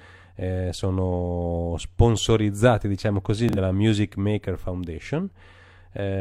eh, sono sponsorizzati diciamo così dalla Music Maker Foundation.